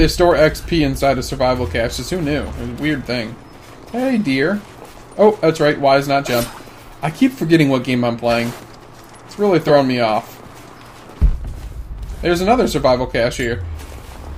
they store XP inside of survival caches. Who knew? It was a weird thing. Hey, dear. Oh, that's right. Why is not jump. I keep forgetting what game I'm playing. It's really throwing me off. There's another survival cache here.